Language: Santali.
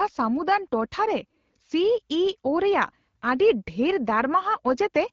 ᱥᱟᱹᱢᱩᱫᱟᱱ ᱴᱚᱴᱷᱟᱨᱮ ᱥᱤ ᱤ ᱳᱼᱨᱮᱭᱟᱜ ᱟᱹᱰᱤ ᱰᱷᱮᱨ ᱫᱟᱨᱢᱟᱦᱟ ᱚᱡᱮᱛᱮ